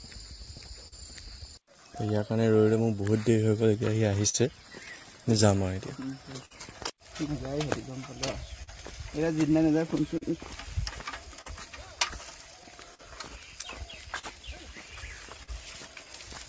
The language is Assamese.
ইয়াৰ কাৰণে ৰৈ ৰৈ মোৰ বহুত দেৰি হৈ গ'ল এতিয়া সি আহিছে যাম আৰু এতিয়া